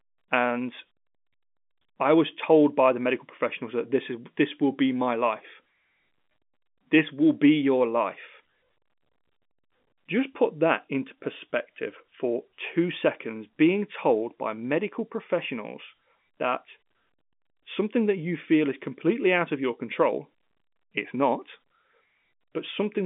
and I was told by the medical professionals that this is this will be my life. This will be your life. Just put that into perspective for two seconds, being told by medical professionals that something that you feel is completely out of your control, it's not, but something